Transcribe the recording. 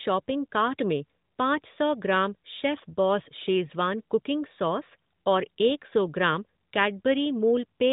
shopping cart में पाँच सौ gram Chefboss Schezwan cooking sauce और एक सौ ग्राम कैडबरी मूल पेय